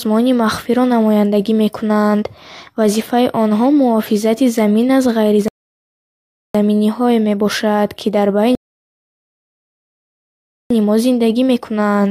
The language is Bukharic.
созмони махфиро намояндагӣ мекунанд. Вазифаи онҳо муҳофизати замин аз ғайризаминӣҳое мебошад, ки дар байни мо зиндагӣ мекунанд.